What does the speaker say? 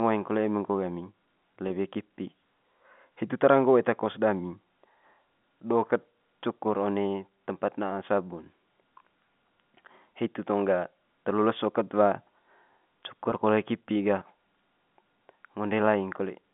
ngoeng kole nggo ami lewe kipi, hitu tara nggo eta kos dami do ket cukur one tempat na sabun. Hitu tong ga telu leso ket wa cukur kole kipi ga, ngoende laing kole.